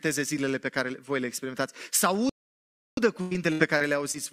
zilele pe care voi le experimentați, să audă cuvintele pe care le auziți